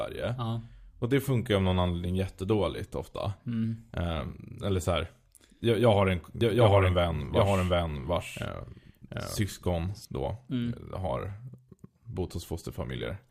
Sverige. Ja. Och det funkar ju av någon anledning jättedåligt ofta. Mm. Eh, eller så här, jag, jag, har en, jag har en vän vars ehm, syskon då mm. Eh, har bott hos fosterfamiljer.